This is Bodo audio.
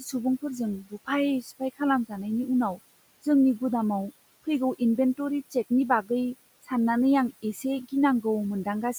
सुबुंफोरजों बुफाय सिफाय खालामजानायनि उनाव जोंनि गुदामाव फैगौ इन्भेन्टरि चेकनि बागै साननानै आं एसे गिनांगौ मोनदांगासिनो।